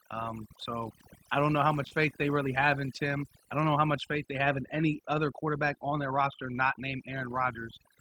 Um, so I don't know how much faith they really have in Tim. I don't know how much faith they have in any other quarterback on their roster not named Aaron Rodgers.